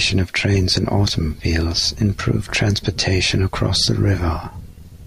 of trains and automobiles improved transportation across the river.